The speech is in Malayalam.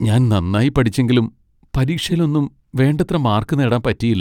ഞാൻ നന്നായി പഠിച്ചെങ്കിലും പരീക്ഷേലൊന്നും വേണ്ടത്ര മാർക്ക് നേടാൻ പറ്റിയില്ല.